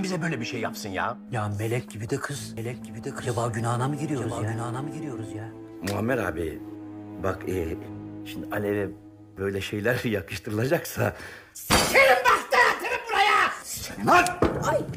bize böyle bir şey yapsın ya? Ya melek gibi de kız. Acaba günahına mı giriyoruz ya? Muammer abi, bak e, şimdi Alev'e böyle şeyler yakıştırılacaksa... Sikerim bastı seni buraya! Lan! Ay,